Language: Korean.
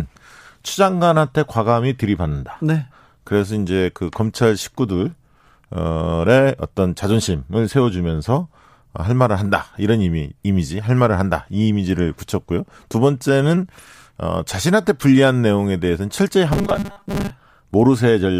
추장관한테 과감히 들이받는다. 네. 그래서 이제 그 검찰 식구들의 어떤 자존심을 세워주면서 할 말을 한다 이런 이미 이미지 할 말을 한다 이 이미지를 붙였고요. 두 번째는 어, 자신한테 불리한 내용에 대해서는 철저히 함구한다. 네. 모르쇠